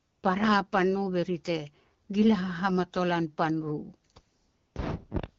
Para pan no be ri te gil hahamatolan pan ro.